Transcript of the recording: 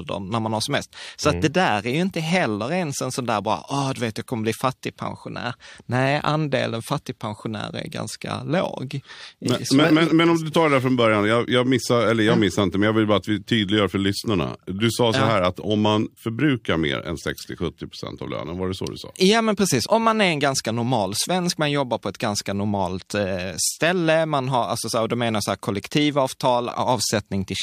mm. när man har som mest. Så mm. att det där är ju inte heller ens en sån där bara, ah, du vet, jag kommer bli fattigpensionär. Nej, andelen fattigpensionärer är ganska låg. Men, men, men, men, om du tar det där från början, jag, jag missar, eller jag missar inte, men jag vill bara att vi tydliggör för lyssnarna. Du sa så här ja. att om man förbrukar mer än 60-70 procent av lönen, var det så du sa? Ja, men precis. Om man är en ganska normal svensk, man jobbar på ett ganska normalt eh, ställe, man har, alltså så, de menar så här, kollektivavtal, avsättning till